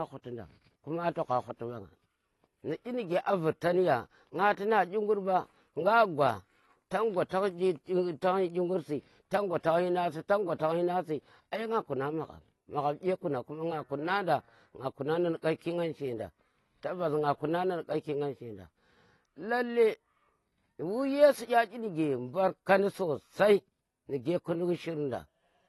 huti nda, ni inige a vurtan ya nga lluna ingur ɓa nga gwa, tang gwa tan yi ingur si tang gwa tan yi nang si ai nga kuna magham, magham ee kuna, kuma nga kuna nda, nga kuna nda ni ƙa ki ngan shenda tabbas nga kuna nda nu ghaki nan shenda lalle bmuri yesu ɗa inige barkandi sosai nige ku nduk shirnda